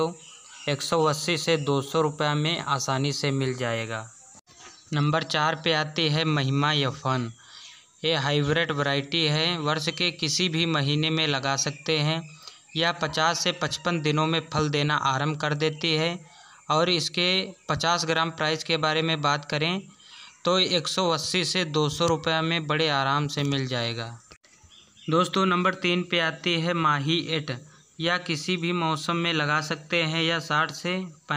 तो एक सौ अस्सी से दो सौ रुपये में आसानी से मिल जाएगा नंबर चार पे आती है महिमा यफन ये हाइब्रिड वैरायटी है वर्ष के किसी भी महीने में लगा सकते हैं यह पचास से पचपन दिनों में फल देना आरंभ कर देती है और इसके पचास ग्राम प्राइस के बारे में बात करें तो 180 से 200 रुपये में बड़े आराम से मिल जाएगा दोस्तों नंबर तीन पे आती है माही एट या किसी भी मौसम में लगा सकते हैं या साठ से